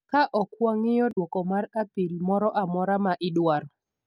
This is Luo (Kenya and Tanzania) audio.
Ka ok wang'iyo duoko mar apil moro amora ma idwaro,